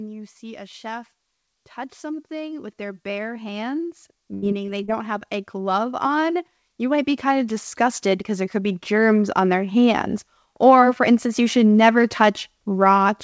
and you see a chef touch something with their bare hands, meaning they don't have a glove on, you might be kind of disgusted because there could be germs on their hands. Or, for instance, you should never touch raw